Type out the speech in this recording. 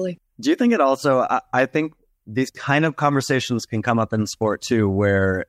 Do you think it also, I, I think these kind of conversations can come up in sport too, where